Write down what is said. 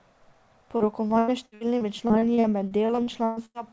Po rokovanju s številnimi člani je med delom članstva